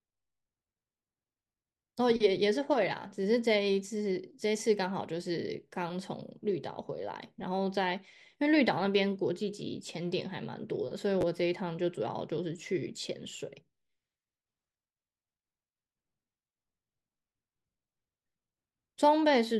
哦，也也是会啦，只是这一次这一次刚好就是刚从绿岛回来，然后在因为绿岛那边国际级潜点还蛮多的，所以我这一趟就主要就是去潜水。装备是